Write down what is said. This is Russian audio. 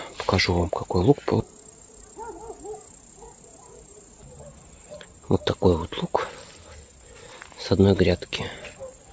покажу вам, какой лук получился. Вот такой вот лук с одной грядки.